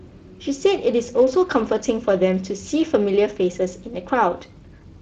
she said it is also comforting for them to see familiar faces in the crowd